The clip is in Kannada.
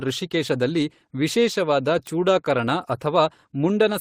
ಋಷಿಕೇಶದಲ್ಲಿ ವಿಶೇಷವಾದ ಚೂಡಾಕರಣ ಅಥವಾ ಮುಂಡನ